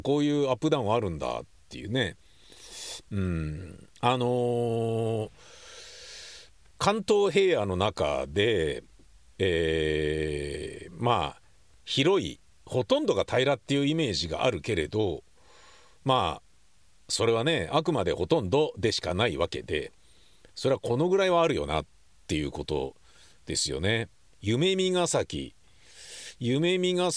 こういうアップダウンあるんだっていうねうんあのー、関東平野の中でえー、まあ広いほとんどが平らっていうイメージがあるけれどまあそれはねあくまでほとんどでしかないわけでそれはこのぐらいはあるよなっていうことですよね。夢見ヶ崎夢見ヶ